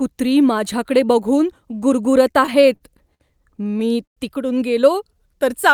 कुत्री माझ्याकडे बघून गुरगुरत आहेत. मी तिकडून गेलो तर